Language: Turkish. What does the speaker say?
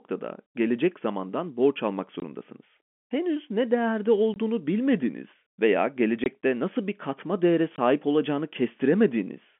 noktada gelecek zamandan borç almak zorundasınız. Henüz ne değerde olduğunu bilmediniz veya gelecekte nasıl bir katma değere sahip olacağını kestiremediğiniz,